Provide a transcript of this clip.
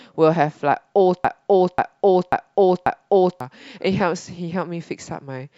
will have like otah and helps he help me fix up my